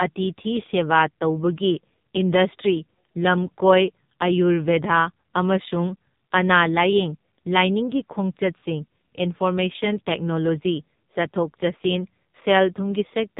ꯑꯇꯤꯊꯤ ꯁꯦꯕꯥ ꯇꯧꯕꯒꯤ ꯏꯟꯗꯁꯇ꯭ꯔꯤ, ꯂꯝꯀꯣꯏ, ꯑꯥꯌꯨꯔꯕꯦꯗ ꯑꯃꯁꯨꯡ ꯑꯅꯥ ꯂꯥꯏꯌꯦꯡ, ꯂꯥꯏꯅꯤꯡꯒꯤ ꯈꯣꯡꯆꯠꯁꯤꯡ, ꯏꯟꯐꯣꯔꯃꯦꯁꯟ ꯇꯦꯛꯅꯣꯂꯣꯖꯤ, ꯆꯠꯊꯣꯛ ꯆꯠꯁꯤꯟ, ꯁꯦꯜꯊꯨꯝꯒꯤ ꯁꯦꯛꯇꯔ